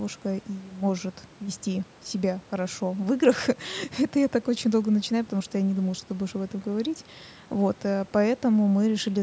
девушка и может вести себя хорошо в играх. Это я так очень долго начинаю, потому что я не думала, что ты будешь об этом говорить. Вот, э, поэтому мы решили